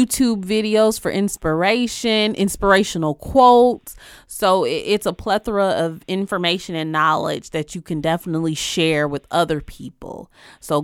YouTube videos for inspiration, inspirational quotes. So it, it's a plethora of information and knowledge that you can definitely share with other people. So